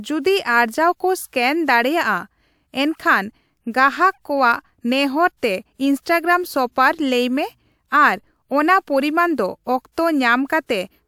ᱡᱩᱫᱤ ᱟᱨᱡᱟᱣ ᱠᱚ ᱮᱥᱠᱮᱱ ᱫᱟᱲᱮᱭᱟᱜᱼᱟ, ᱮᱱᱷᱟᱱ ᱜᱟᱦᱟᱠ ᱠᱚᱣᱟᱜ ᱱᱮᱦᱚᱨ ᱛᱮ ᱤᱥᱴᱟᱜᱨᱟᱢ ᱥᱚᱯᱟᱨ ᱞᱟᱹᱭ ᱢᱮ ᱟᱨ ᱚᱱᱟ ᱯᱚᱨᱤᱢᱟᱱ ᱫᱚ ᱚᱠᱛᱚ ᱧᱟᱢ ᱠᱟᱛᱮ